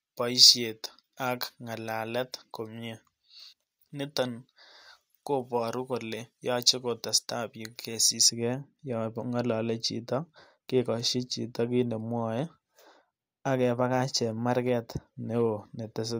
boishet ak ngalalet komie ,niton koboru kole yoche kotestai biik kosisigee yon ngolole chito kekoshoi chito kiit nemwoe ak kebakach chemarget neo netesetai